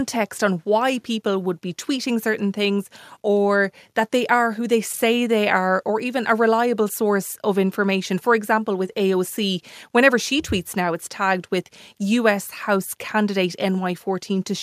context on why people would be tweeting certain things or that they are who they say they are or even a reliable source of information. For example, with AO IOC, whenever she tweets now, it's tagged with US House candidate NY14 to